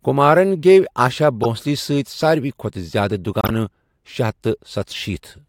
كُمارن گیوِ آشا بھونسلے سۭتۍ سارِوے كھوتہٕ زیادٕ دُگانہٕ شےہتھَ تہٕ ستشیٖتھ ۔